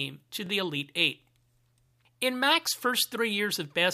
to the Elite Eight. In Mac's first three years of